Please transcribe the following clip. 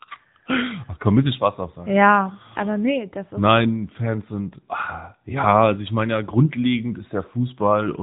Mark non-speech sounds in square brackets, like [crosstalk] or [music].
[laughs] Ach komm, ein bisschen Spaß drauf sein. Ja, aber nee, das ist. Nein, Fans sind. Ah, ja, also ich meine ja, grundlegend ist ja Fußball